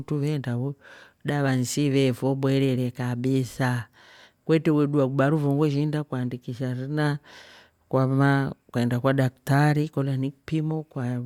truveenda fo dava siveefo bwereee kabisaaa kwetre we dua kibaru fo weshiinda ukaandikisha rina kwamaa kweenda kwa daktaari kolya ni kipimo ukaveukchya